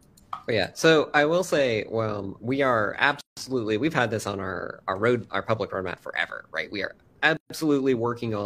But yeah, so I will say, well, um, we are absolutely we've had this on our our road our public roadmap forever, right? We are absolutely working